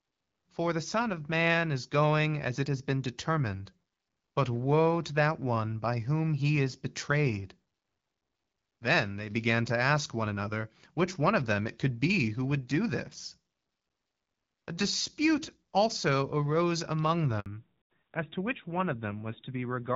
For the Son of Man is going as it has been determined, but woe to that one by whom he is betrayed. Then they began to ask one another which one of them it could be who would do this. A dispute also arose among them as to which one of them was to be